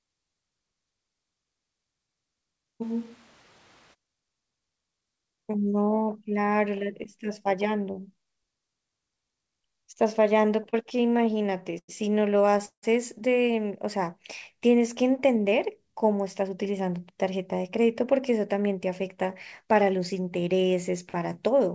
Mm, No, claro, la- estás fallando. Estás fallando porque imagínate, si no lo haces de, o sea, tienes que entender cómo estás utilizando tu tarjeta de crédito porque eso también te afecta para los intereses, para todo.